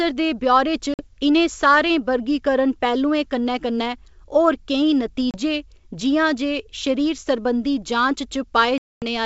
दे ब्यौरे च इ'नें सारे वर्गीकरण पैह्‌लुएं कन्नै कन्नै होर केई नतीजे, जि'यां जे शरीर सरबंधी जांच च पाए जाने